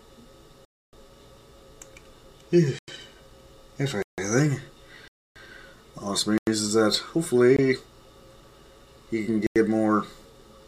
if anything, all this means is that hopefully he can get more